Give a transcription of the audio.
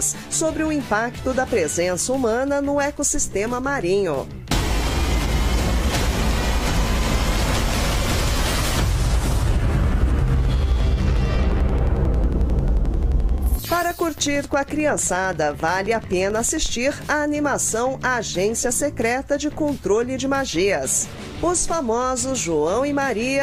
sobre o impacto da presença humana no ecossistema marinho. curtir com a criançada, vale a pena assistir a animação Agência Secreta de Controle de Magias. Os famosos João e Maria,